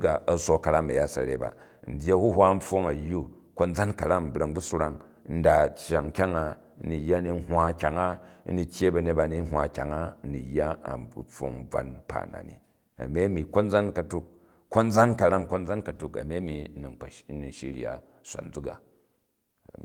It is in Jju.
a, a̱ sook karam aya sa̱rei ba. N byyi a̱huhna npfong a̱ywu konza ka̱ran n brak n bu swrang n da cyang kyang a, nui yiyan ni. n hwa kyang a, n ni tyyei ba̱nyet ba ni, n hwa kyang a ni ni yya a pfong bvan kpa na ni. Ami a̱mi konza ka̱tuk, konzan ka̱ran, konza, katuk a̱nni a̱nni n ni shrya swat nzuk a,